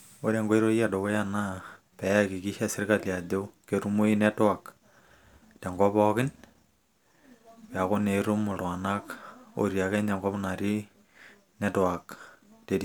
ore enkoitoi edukya naa peyie eyakikisha sirkali, ajo ketumoyu network, tenkop pookin, neeku naa etum iltung'anak, otii ake ina kop natii network